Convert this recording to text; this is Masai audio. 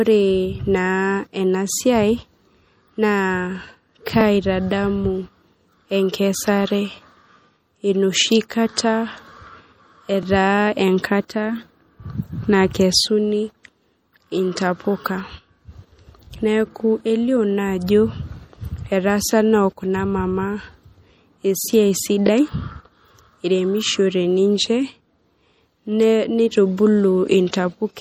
Ore na enasiai na kaitadamu enkesare enoshikata etaa enkata nakesuni intapuka neaku elio naa ako etaasa kuna mama esiai sidai iremishore ninche nitubul ntapuka